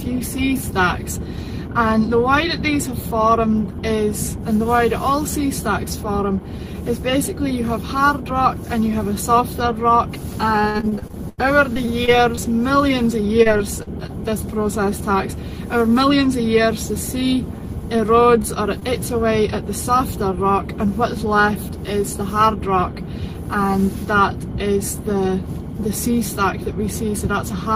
few sea stacks. And the way that these have formed is, and the way that all sea stacks form, is basically you have hard rock and you have a softer rock, and over the years, millions of years, this process takes, over millions of years, the sea erodes or it eats away at the softer rock and what's left is the hard rock and that is the the sea stack that we see so that's a